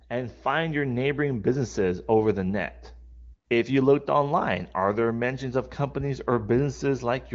and find your neighboring businesses over the net? If you looked online, are there mentions of companies or businesses like